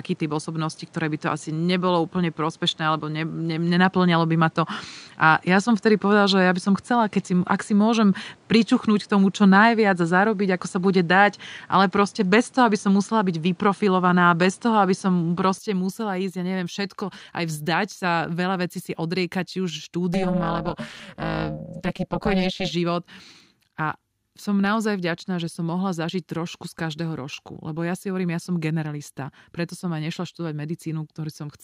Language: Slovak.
taký typ osobnosti, ktoré by to asi nebolo úplne prospešné, alebo ne, ne, nenaplňalo by ma to. A ja som vtedy povedala, že ja by som chcela, keď si, ak si môžem pričuchnúť k tomu čo najviac a zarobiť, ako sa bude dať, ale proste bez toho, aby som musela byť vyprofilovaná, bez toho, aby som proste musela ísť, ja neviem, všetko, aj vzdať sa, veľa vecí si odriekať, či už štúdium, alebo e, taký pokojnejší život život. A som naozaj vďačná, že som mohla zažiť trošku z každého rožku. Lebo ja si hovorím, ja som generalista. Preto som aj nešla študovať medicínu, ktorú som